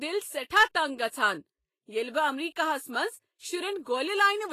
دل سٮ۪ٹھاہ تنٛگ گژھان ییٚلہ بہٕ ایمریكاہس منٛز شرین گولہِ لاینہِ